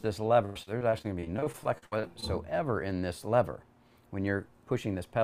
this lever, so there's actually going to be no flex whatsoever in this lever when you're pushing this pedal